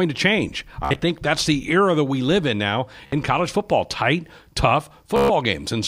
to change. I think that's the era that we live in now in college football tight, tough football games. And